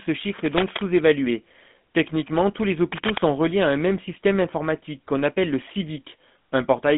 ce chiffre est donc sous-évalué. Techniquement, tous les hôpitaux sont reliés à un même système informatique qu'on appelle le CIVIC, un portail